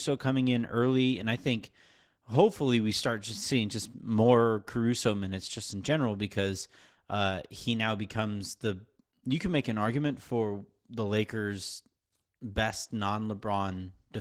coming in early, and I think hopefully we start just seeing just more Caruso minutes just in general because uh, he now becomes the. You can make an argument for the Lakers' best non LeBron